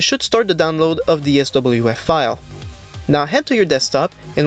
should start the download of the SWF file. Now head to your desktop and